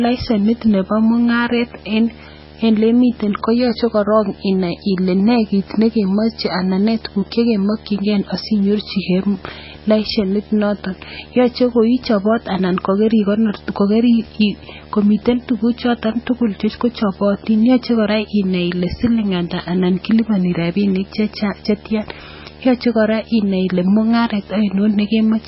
lesenit nepo mung'aret en ole imite koyache korok inai kole ne kiit ne ke mache anan ne tuguuk che kemakchingei asiinyorchigei lesenit notok. Yache ko ichopat anan ko kerikonor tugchotok. Komitei tuguchotok tugul kochopatin , ko yache kora inai ile siping' ata anan kilipani rapinik che tian. Yache kora inai ile mung'aret ainon ne kemache